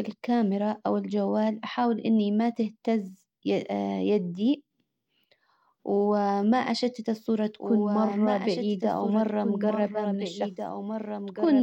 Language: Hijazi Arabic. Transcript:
الكاميرا او الجوال احاول اني ما تهتز يدي وما اشتت الصورة تكون مرة بعيدة او مرة مجربة من الشخص. تكون